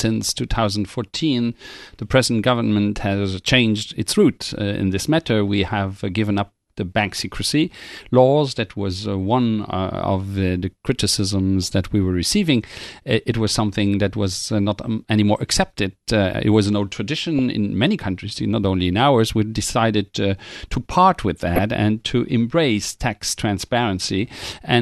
since 2014, the present government has changed its route uh, in this matter. We have given up the bank secrecy laws. That was uh, one uh, of the, the, criticisms that we were receiving. It, it was something that was uh, not um, anymore accepted. Uh, it was an old tradition in many countries, not only in ours. We decided uh, to part with that and to embrace tax transparency. And